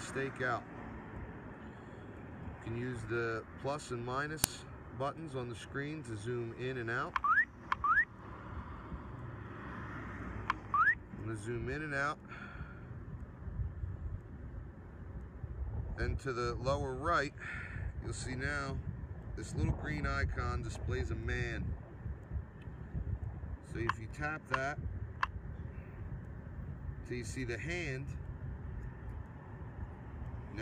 stake out can use the plus and minus buttons on the screen to zoom in and out. I'm going to zoom in and out. And to the lower right, you'll see now this little green icon displays a man. So if you tap that till you see the hand,